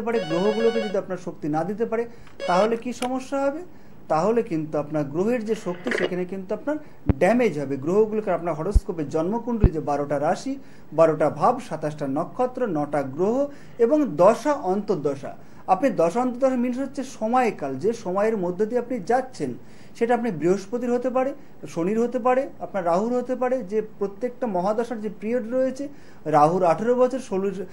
পারে গ্রহগুলোকে যদি আপনার শক্তি না দিতে পারে তাহলে কি সমস্যা হবে তাহলে কিন্তু আপনার গ্রহের যে শক্তি সেখানে কিন্তু আপনার ড্যামেজ হবে গ্রহগুলোকে আপনার হরস্কোপের জন্মকুণ্ডলী যে বারোটা রাশি বারোটা ভাব সাতাশটা নক্ষত্র নটা গ্রহ এবং দশা অন্তর্দশা আপনি দশান্ত দশ মিনস হচ্ছে সময়কাল যে সময়ের মধ্যে দিয়ে আপনি যাচ্ছেন সেটা আপনি বৃহস্পতির হতে পারে শনির হতে পারে আপনার রাহুর হতে পারে যে প্রত্যেকটা মহাদশার যে পিরিয়ড রয়েছে রাহুর আঠেরো বছর ষোলোর